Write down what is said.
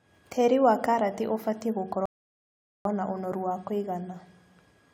Tĩri wa karati ũbatie gũkorwo na ũnoru wa kũigana.